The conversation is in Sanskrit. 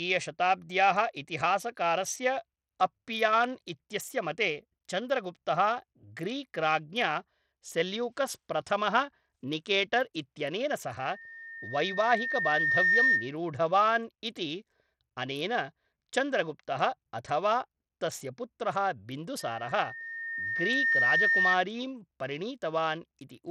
द्वितीयशताब्द्याः इतिहासकारस्य अप्पियान् इत्यस्य मते चन्द्रगुप्तः ग्रीक् राज्ञा सेल्यूकस् प्रथमः निकेटर् इत्यनेन सह वैवाहिकबान्धव्यं निरूढवान् इति, अनेन चन्द्रगुप्तः अथवा तस्य पुत्रः बिन्दुसारः, ग्रीक् राजकुमारीं परिणीतवान् इति